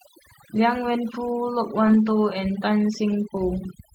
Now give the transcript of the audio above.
Liang Wenfu Loke Wan Tho and Tan Seng Poh